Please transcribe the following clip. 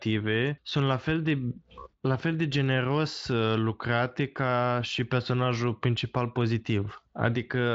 negative, sunt la fel de la fel de generos uh, lucrate ca și personajul principal pozitiv. Adică